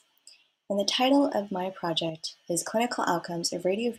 And the title of my project is Clinical Outcomes of